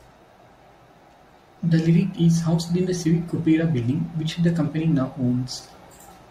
The Lyric is housed in the Civic Opera Building, which the company now owns.